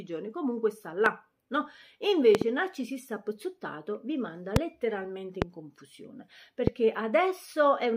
i giorni, comunque sta là No? E invece il narcisista pozzottato vi manda letteralmente in confusione, perché adesso è